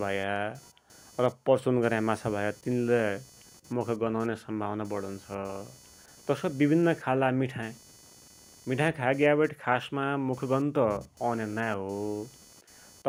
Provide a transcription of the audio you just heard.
भया र पर्चुन गन्य माछा भाया तिनले मुख गनुन्या सम्भावना बडुन्छ, तसोइ विभिन्न खालका मिठाइ, मिठाइ खाइ ग्या बाटे खासमा मुख गन त औन्या नाइ हो,